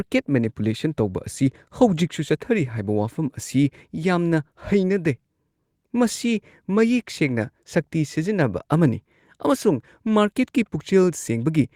Market manipulation ꯇꯧꯕ ꯑꯁꯤ ꯍꯧꯖꯤꯛꯁꯨ ꯆꯠꯊꯔꯤ ꯍꯥꯏꯕ ꯋꯥꯐꯝ ꯑꯁꯤ ꯌꯥꯝꯅ ꯍꯩꯅꯗꯦ꯫ ꯃꯁꯤ ꯃꯌꯦꯛ ꯁꯦꯡꯅ ꯁꯛꯇꯤ ꯁꯤꯖꯤꯟꯅꯕ ꯑꯃꯅꯤ ꯑꯃꯁꯨꯡ ꯃꯥꯔꯀꯦꯠꯀꯤ ꯄꯨꯛꯆꯦꯜ ꯁꯦꯡꯕꯒꯤ